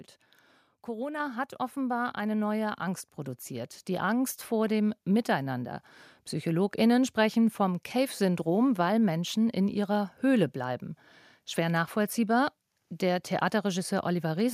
Corona hat offenbar eine neue Angst produziert, die Angst vor dem Miteinander. Psychologinnen sprechen vom Cave-Syndrom, weil Menschen in ihrer Höhle bleiben. Schwer nachvollziehbar, der Theaterregisseur Oliver Reese